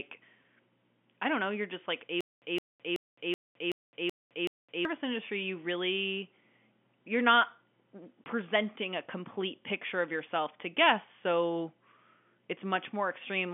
I don't know, you're just like able service industry you really you're not presenting a complete picture of yourself to guests, so it's much more extreme